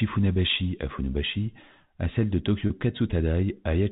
Nishi-Funabashi à Funabashi à celle de Tōyō-Katsutadai à